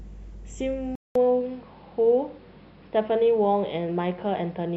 Sim Wong Hoo Stephanie Wong and Michael Anthony